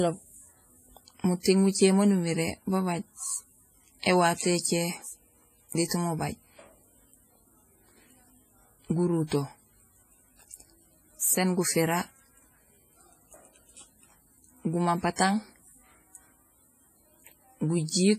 muting mucé maan umiré babay éwato écé diit mu bay: guruto, sén gufira, gumampatang, gujiik,